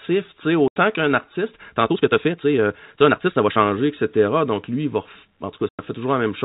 tu autant qu'un artiste? Tantôt, ce que tu as fait, euh, tu sais, un artiste, ça va changer, etc. Donc, lui, il va, en tout cas, s'il refait toujours la même